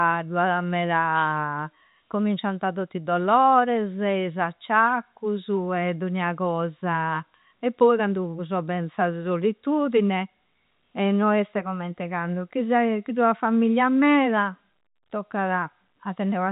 du ada meda commincianta tottu i dollorese e is acciaccusu e dogna cosa. E poi candu cuso penza a sa solitudine e no este commente candu. Chi se, chi du a famiglia meda toccada a tenne